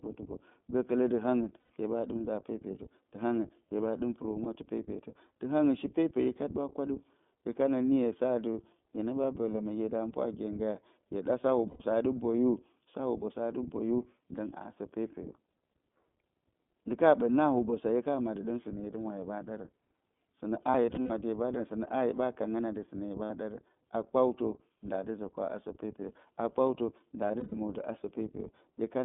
tukwo-tukwo, gǝkɨlǝ dɨ hangɨn, hye ɓa ɗɨm nza pepetǝ. dɨ hangɨn hye ɓa ɗɨm pɨr humwatɨ pepetǝ. dɨ hangɨn shi pepeye ɓa kwaɗǝw. hye kana niyo hye sa atɨ hye nǝ ɓa bǝdǝ lǝmǝgye da pwa a gyengge. hye ɗa sa hubosa a dɨ boyu, sa hubosa a dɨ boyu, dǝng aa sǝ pepeyo. ndika ɓǝ na hubosa hye ka maɗǝ ɗǝng sɨnǝ hye dɨ mwo a hye ɓa ɗarǝn, sɨnǝ a hye dɨ mwo a hya ɓa ɗarǝn, sɨnǝ a hye ɓa kangǝn atɨ sɨnǝ a hye ɓa ɗarǝn. A kpawtǝ daa dɨ zǝ kǝw a asǝ pepeyo, a kpawtǝ ndaa dɨ dɨmǝw dǝ asǝ pepeyo.